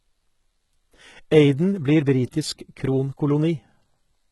Aden blir britisk kronkoloni.